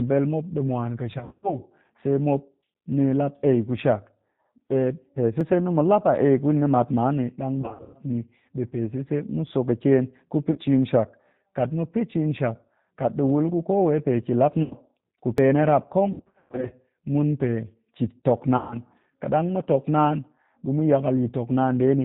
vel mop mwan ƙɨshak muw, sai mup ni lap ei ku shak wet. Pe sise, ni mu lap a ei ku nimat man ni ɗang ɓa lap ni. Ɓe pe sise, mu so ƙɨkyen ku pɨ ciin shak kat mu pɨ ciin shak kat ɗi ki wul ku kowe ɗi ki lap ku pe ni rap kong ɓe mun pe ki tok kat ɗang mu tok naan ɓe mu yakal yi tok naan ndee ni